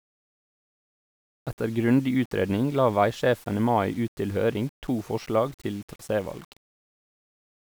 Etter grundig utredning la veisjefen i mai ut til høring to forslag til trasévalg.